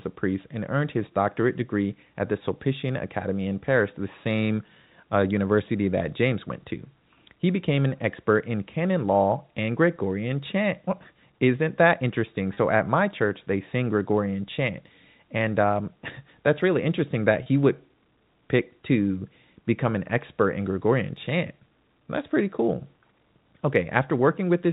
a priest and earned his doctorate degree at the Sulpician Academy in Paris, the same uh, university that James went to. He became an expert in canon law and Gregorian chant. Well, isn't that interesting? So at my church, they sing Gregorian chant. And um, that's really interesting that he would pick to become an expert in Gregorian chant. That's pretty cool. Okay, after working with his